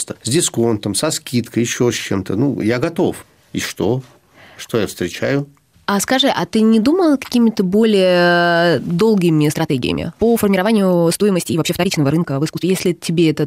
С дисконтом, со скидкой, еще с чем-то. Ну, я готов. И что? Что я встречаю? А скажи, а ты не думала какими-то более долгими стратегиями по формированию стоимости и вообще вторичного рынка в искусстве, если тебе это